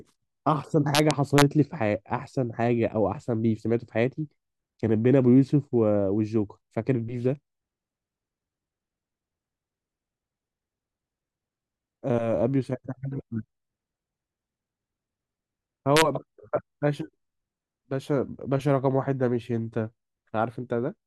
إيه؟ احسن حاجه حصلت لي في حياتي احسن حاجه او احسن بيف سمعته في حياتي كانت بين ابو يوسف و... والجوكر فاكر البيف ده آه ابي يوسف هو باشا باشا باشا رقم واحد ده مش انت عارف انت ده